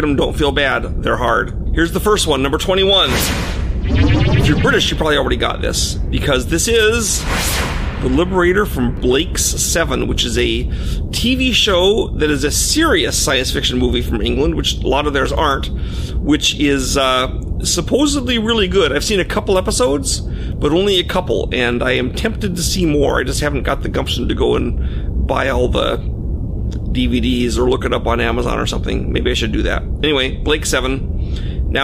them, don't feel bad. They're hard. Here's the first one, number 21 if you're British, you probably already got this because this is The Liberator from Blake's Seven, which is a TV show that is a serious science fiction movie from England, which a lot of theirs aren't, which is uh, supposedly really good. I've seen a couple episodes, but only a couple, and I am tempted to see more. I just haven't got the gumption to go and buy all the DVDs or look it up on Amazon or something. Maybe I should do that. Anyway, Blake 7. Now